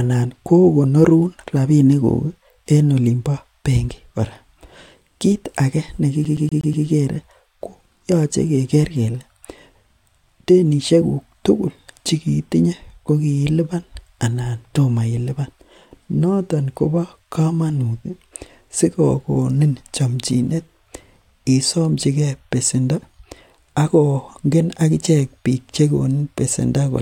Anan ko rabinik kuk en olimbo bengi kora. Yache keker kele tenishek tugul kokiiluban anan toma, noton koba kamanut sikokonin chamchinet isamchike besendo Ako ng'em akichek bikab besendo koel